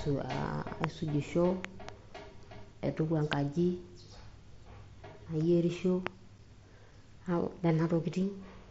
aisujisho, naituku enkaji, nayierisho. Nena tokiting'